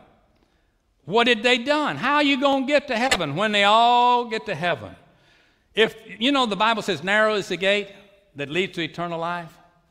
What had they done? How are you going to get to heaven when they all get to heaven? If, you know, the Bible says, narrow is the gate that leads to eternal life.